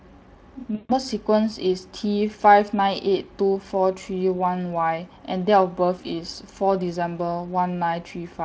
sequence IS T five nine eight two four three one Y and Date of birth IS four December one nine three